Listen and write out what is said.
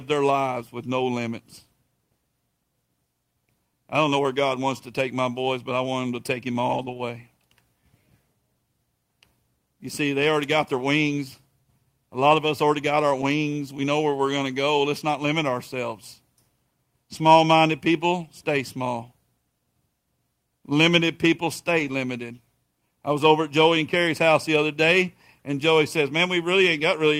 their lives with no limits. I don't know where God wants to take my boys, but I want them to take him all the way. You see, they already got their wings. A lot of us already got our wings. We know where we're going to go. Let's not limit ourselves. Small minded people, stay small. Limited people, stay limited. I was over at Joey and Carrie's house the other day, and Joey says, Man, we really ain't got really